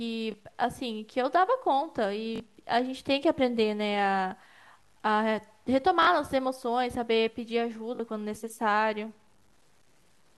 que, assim, que eu dava conta. E a gente tem que aprender, né, a, a retomar nossas emoções, saber pedir ajuda quando necessário.